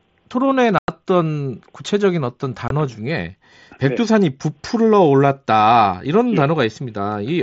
토론에 나왔던 구체적인 어떤 단어 중에 백두산이 네. 부풀러 올랐다 이런 네. 단어가 있습니다. 이